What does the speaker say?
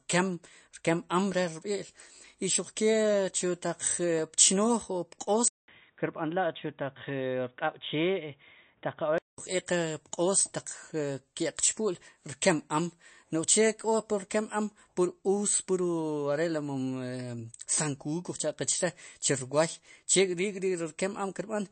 rkem, rkem am re'rb'i' i xuq kee taq pchnooj o pq'oos kb'an la' chu taq rq'ab' chee taq are'kuj eek qe pq'oos ke'q chpu'l rkem am no'j che k'o pu rkem am pur us pur are'li mon sakuud kujcha' qe che' chu rwoy chekp riil ri'ri rkem am kirb'an